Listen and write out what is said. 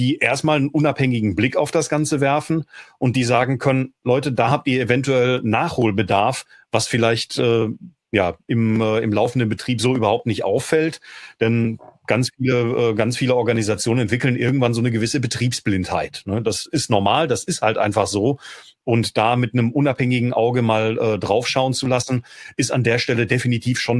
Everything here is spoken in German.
die erstmal einen unabhängigen Blick auf das Ganze werfen und die sagen können, Leute, da habt ihr eventuell Nachholbedarf, was vielleicht äh, ja, im, äh, im laufenden Betrieb so überhaupt nicht auffällt. Denn ganz viele, äh, ganz viele Organisationen entwickeln irgendwann so eine gewisse Betriebsblindheit. Ne? Das ist normal, das ist halt einfach so. Und da mit einem unabhängigen Auge mal äh, draufschauen zu lassen, ist an der Stelle definitiv schon